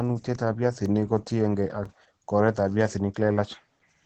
kamanuutyetap piasinik kotiengei ak konoret ap piasinik leelach.